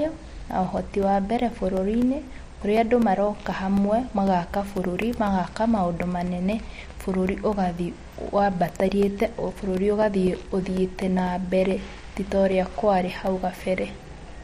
na ũhoti wambere bũrũri-inĩ ũrĩa andũ maroka hamwe, magaka bũrũri magaka maũndũ manene, bũrũri ũgathiĩ wambatĩrĩte, o bũrũri ũgathiĩ nambere, titorĩa kwarĩ nahau gabere.